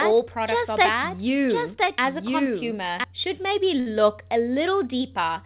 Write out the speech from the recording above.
all products are bad, just that you, as a consumer, should maybe look a little deeper